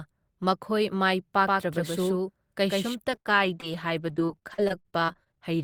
ꯃꯈꯣꯏ ꯃꯥꯏ ꯄꯥꯛꯇ꯭ꯔꯕꯁꯨ ꯀꯩꯁꯨꯝꯇ ꯀꯥꯏꯗꯦ ꯍꯥꯏꯕꯗꯨ ꯈꯜꯂꯛꯄ